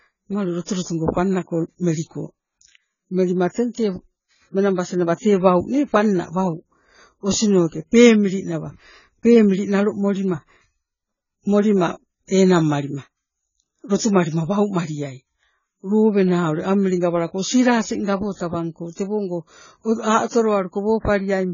lotulotugo panna ko meliko. Melima teng tee menabas nawa tee wau nee panna wau osinoke pemili nawa pemili nalo molima, molima enang malima lotu malima wau maliai. Lowena ule amili gawalako sila asing gawotawangko tewongo a' otolowaluko woopaliaingo.